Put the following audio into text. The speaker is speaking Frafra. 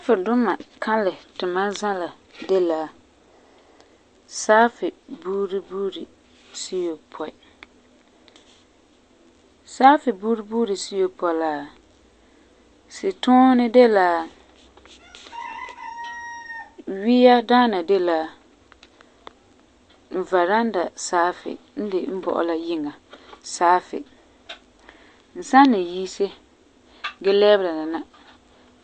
duma buuri buuri kãlɛ ti mam zãla de la saafi duma siyopɔi. Saafi buuri buuri siyopɔi la, si tuunɛ de la: Wia daana de la n varanda saafi n de n bɔ'ɔ la yiŋa saafi. N san ni yise gee ni lɛbera na